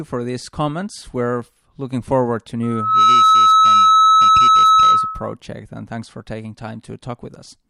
you for these comments. We're looking forward to new releases from from People's Policy Project, and thanks for taking time to talk with us.